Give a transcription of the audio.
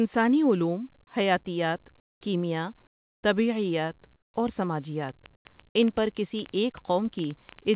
انسانی علوم حیاتیات، کیمیاء، طبیعیات اور سماجیات ان پر کسی ایک قوم کی اجارہ